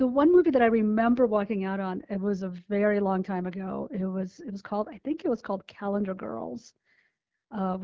the one movie that I remember walking out on. It was a very long time ago. It was it was called. I think it was called Calendar Girls. uh,